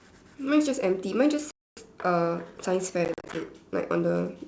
mine is just empty mine just uh science fair that's it like on the